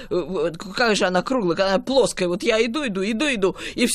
э, э, как же она круглая, она плоская. Вот я иду, иду, иду, иду, и все